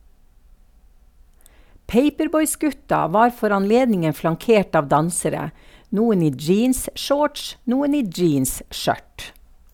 Paperboys-gutta var for anledningen flankert av dansere, noen i jeans-shorts, noen i jeans-skjørt.